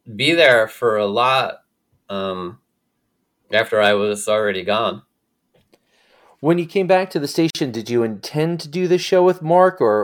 be there for a lot um, after I was already gone. When you came back to the station, did you intend to do this show with Mark, or